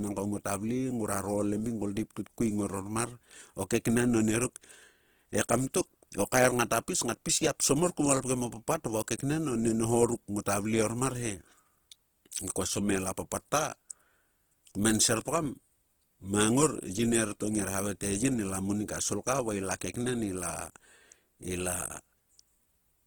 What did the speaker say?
enang ko ngota vle. ngora ro olemik. ngol deip tkut kuing ngor ormar. o keknen o nieruk. ekam tok. o kaer ngata pis. ngat pis gia psom mor kuo malpgem o papat va o keken o ne nho ruk ngo ta vle ormar he. E kua smel apapat ta. kmenserpgam. mang ngor yin erieto ngera havae te yin ila munik a sulka va ila keknen.